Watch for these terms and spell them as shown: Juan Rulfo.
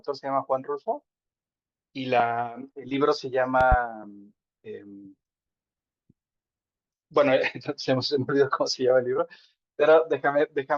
autor se llama Juan Rulfo y la, el libro se llama mm, em, Bueno, entonces hemos olvidado cómo se llama el libro, pero déjame,